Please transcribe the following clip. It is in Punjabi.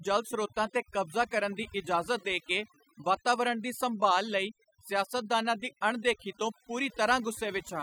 ਜਲ ਸਰੋਤਾਂ 'ਤੇ ਕਬਜ਼ਾ ਕਰਨ ਦੀ ਇਜਾਜ਼ਤ ਦੇ ਕੇ ਵਾਤਾਵਰਣ ਦੀ ਸੰਭਾਲ ਲਈ ਸਿਆਸਤਦਾਨਾਂ ਦੀ ਅਣਦੇਖੀ ਤੋਂ ਪੂਰੀ ਤਰ੍ਹਾਂ ਗੁੱਸੇ ਵਿੱਚ ਹਾਂ।